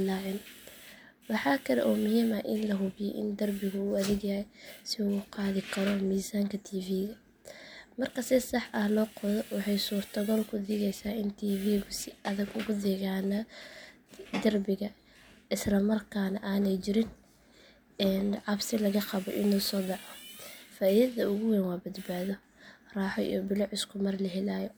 dillaacin. Waxa kale oo muhiim ah in la hubiyo in derbigu uu adagyahay si uu u qaadi karo miisaanka tv-ga. Marka si sax ah loo qodo waxay suurtogal ka dhigeysaa in tv-gu si adag ugu dhegganaado derbiga isla markaana aanay jirin cabsi laga qabo inuu soo dhaco. Faa’iidada ugu weyn waa badbaado, raaxo, iyo bilic isku mar la helayo.